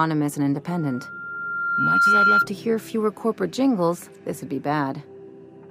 autonomous and independent. Much as I'd love to hear fewer corporate jingles, this would be bad.